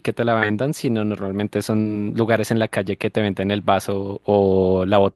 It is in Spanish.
que te la vendan, sino normalmente son lugares en la calle que te venden el vaso o la